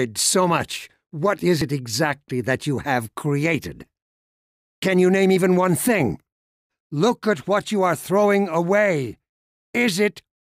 so much. What is it exactly that you have created? Can you name even one thing? Look at what you are throwing away. Is it